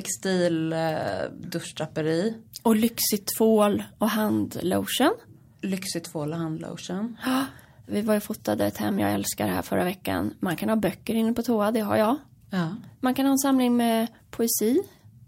textil eh, duschdraperi. Och lyxig tvål och handlotion. Lyxig tvål och handlotion. Ja, Vi var ju fotade ett hem jag älskar här förra veckan. Man kan ha böcker inne på toa, det har jag. Ja. Man kan ha en samling med poesi